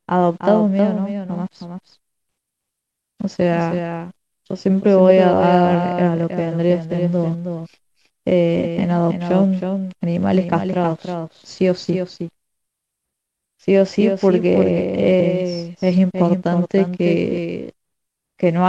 adoptado mío, no, jamás. O sea, yo siempre voy a dar a lo que vendría siendo eh, en adopción animales castrados, sí o sí. sí o sí, porque es, es importante que, que no